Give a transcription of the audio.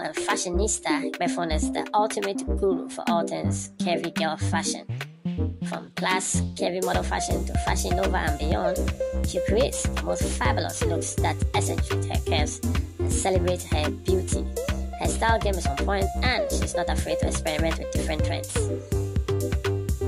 and fashionista, my phone is the ultimate guru for all things curvy girl fashion. From class curvy model fashion to fashion nova and beyond, she creates the most fabulous looks that accentuate her curves and celebrate her beauty. Her style game is on point and she's not afraid to experiment with different trends.